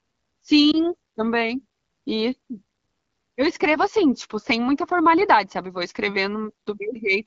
Sim, também. E eu escrevo assim, tipo, sem muita formalidade, sabe? Vou escrevendo do meu jeito,